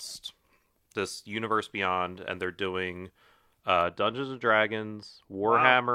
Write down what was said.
this Universe Beyond, and they're doing uh, Dungeons and Dragons, Warhammer